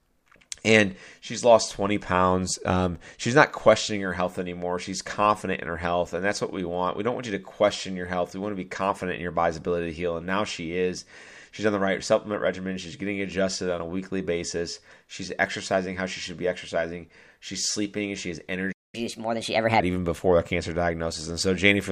and she's lost 20 pounds. Um, she's not questioning her health anymore. She's confident in her health, and that's what we want. We don't want you to question your health. We want to be confident in your body's ability to heal, and now she is. She's on the right supplement regimen. She's getting adjusted on a weekly basis. She's exercising how she should be exercising. She's sleeping and she has energy more than she ever had even before the cancer diagnosis. And so, Janie, if